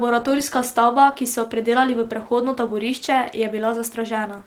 Laboratorijska stavba, ki so jo predelali v prehodno taborišče, je bila zastražena.